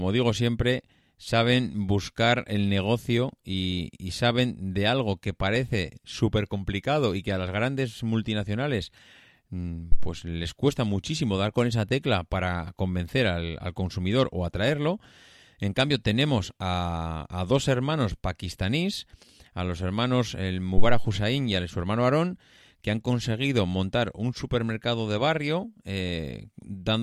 como digo siempre, saben buscar el negocio y, saben de algo que parece súper complicado y que a las grandes multinacionales mm, pues les cuesta muchísimo dar con esa tecla para convencer al consumidor o atraerlo. En cambio, tenemos a, dos hermanos pakistaníes, a los hermanos el Mubarak Hussain y a su hermano Aarón, que han conseguido montar un supermercado de barrio eh, dándole